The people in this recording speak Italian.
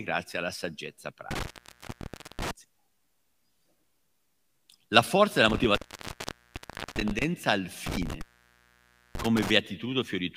grazie alla saggezza pratica prudenza. La forza della tendenza al fine, beatitudo o fioritura